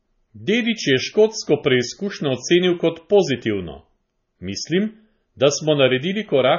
Dedić je škotsko preizkušnjo ocenil kot pozitivno: "Mislim, da smo naredili korak